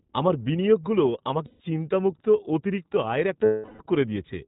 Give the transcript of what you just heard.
আমার বিনিয়োগগুলো আমাকে চিন্তামুক্ত অতিরিক্ত আয়ের একটা করে দিয়েছে।